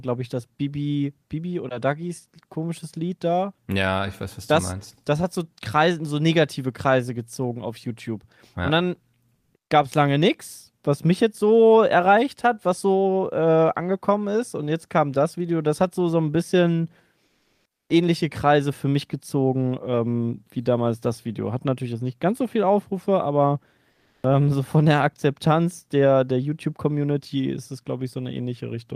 glaube ich, das Bibi, Bibi oder Duggies komisches Lied da. Ja, ich weiß, was das, du meinst. Das hat so Kreise, so negative Kreise gezogen auf YouTube. Ja. Und dann gab es lange nichts, was mich jetzt so erreicht hat, was so äh, angekommen ist. Und jetzt kam das Video, das hat so, so ein bisschen ähnliche Kreise für mich gezogen ähm, wie damals das Video. Hat natürlich jetzt nicht ganz so viele Aufrufe, aber ähm, so von der Akzeptanz der, der YouTube-Community ist es, glaube ich, so eine ähnliche Richtung.